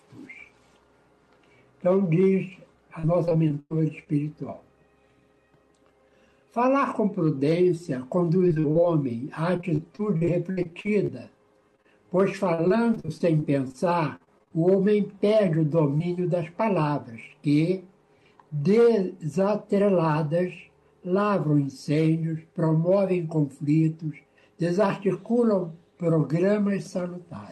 Então diz a nossa mentora espiritual. Falar com prudência conduz o homem à atitude refletida, pois falando sem pensar, o homem perde o domínio das palavras que, desatreladas, lavram incêndios, promovem conflitos, desarticulam programas salutares.